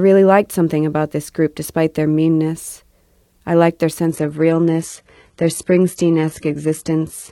really liked something about this group despite their meanness. I liked their sense of realness, their Springsteen esque existence,